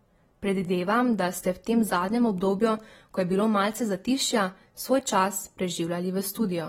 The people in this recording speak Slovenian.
Predvidevam, da ste v tem zadnjem obdobju, ko je bilo malce zatišja, svoj čas preživljali v studiu.